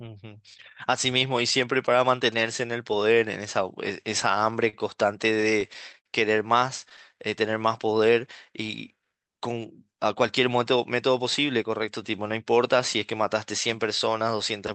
Ujú. Así mismo, y siempre para mantenerse en el poder, en esa, e- esa hambre constante de querer más, eh, tener más poder y con a cualquier método, método posible, correcto, tipo, no importa si es que mataste 100 personas, 200